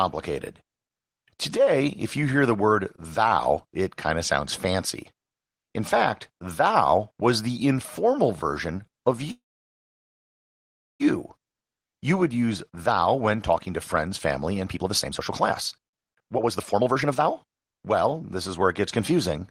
complicated. Today, if you hear the word thou, it kind of sounds fancy. In fact, thou was the informal version of you. You would use thou when talking to friends, family, and people of the same social class. What was the formal version of thou? Well, this is where it gets confusing.